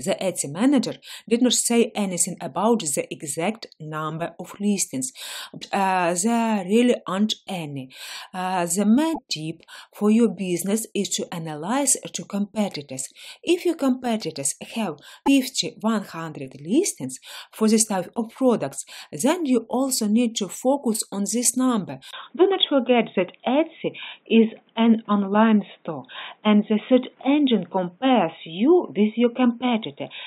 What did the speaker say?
The Etsy manager did not say anything about the exact number of listings, but uh, there really aren't any. Uh, the main tip for your business is to analyze to competitors. If your competitors have 50, 100 listings for this type of products, then you also need to focus on this number. Do not forget that Etsy is an online store, and the search engine compares you with your competitor